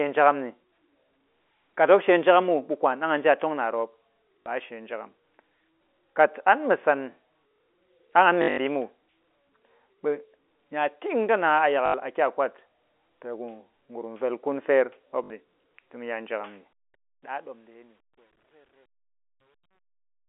njakam ni. Kat mop shee njakam muw, ɓe kwaan ɗang a nji a tong naar mop, ɓe a shee njakam. Kat an mɨsan, ɗang an membii muw, ɓe ni a ting ka naa a yakal a ki a kwat peeku ngurum vel kun feer mop ɗi tumu yaa njakam ɗi. Ɗaa ɗom ndeeni pwet riret. Peeɗi ɗang mun yi